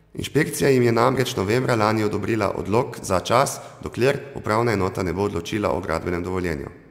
Inšpekcija jim je namreč novembra lani odobrila odlog za čas, dokler upravna enota ne bo odločila o gradbenem dovoljenju.